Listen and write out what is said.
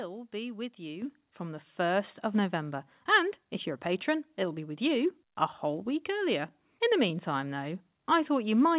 be with you from the 1st of November. And if you're a patron, it'll be with you a whole week earlier. In the meantime, though, I thought you might